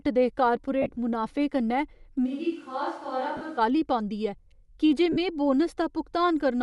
घटदे कार्पोरेट मुनाफे कन्नै मिगी खास तौरा पर काह्ली पौंदी ऐ की जे में बोनस दा भुगतान करना